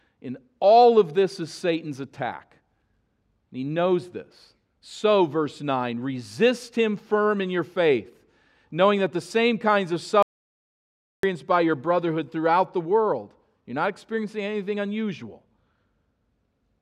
And all of this is Satan's attack. He knows this. So, verse 9, resist him firm in your faith knowing that the same kinds of suffering experienced by your brotherhood throughout the world. You're not experiencing anything unusual.